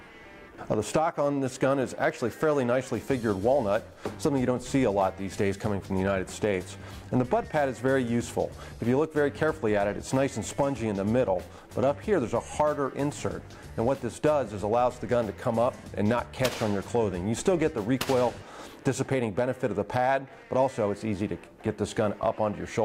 Now the stock on this gun is actually fairly nicely figured walnut, something you don't see a lot these days coming from the United States. And the butt pad is very useful. If you look very carefully at it, it's nice and spongy in the middle, but up here there's a harder insert. And what this does is allows the gun to come up and not catch on your clothing. You still get the recoil dissipating benefit of the pad, but also it's easy to get this gun up onto your